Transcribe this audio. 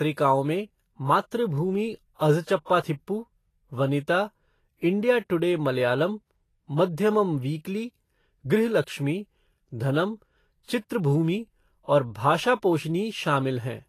पत्रिकाओं में Mathrubhumi Azhchappathippu, Vanitha, India Today Malayalam, Madhyamam weekly, Grihalakshmi, Dhanam, Chitrabhumi और भाषापोशिनी शामिल हैं।